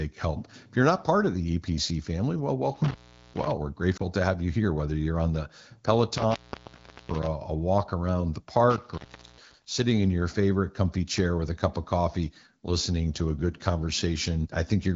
help. If you're not part of the EPC family, well, welcome well. We're grateful to have you here, whether you're on the Peloton a, a walk around the park sitting in your favorite comfy chair with a cup of coffee listening to a good conversation. I think you're